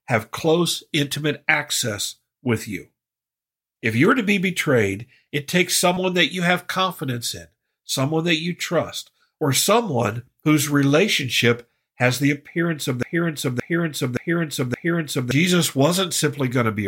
have close, intimate access with you. If you're to be betrayed, it takes someone that you have confidence in, someone that you trust, or someone whose relationship has the appearance of Jesus wasn't simply going to be